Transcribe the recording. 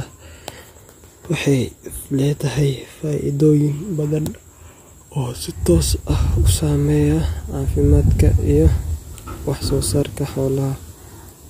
waxay ledahay faa'iidoyin badan oo si toos ah u sameeya caafimaadka iyo wax soo sarka xoolaha,